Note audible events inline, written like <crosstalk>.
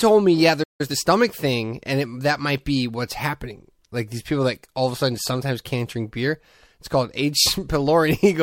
told me, yeah, there's this stomach thing, and it, that might be what's happening. Like these people that all of a sudden sometimes can't drink beer. It's called <laughs> H. pylori. And he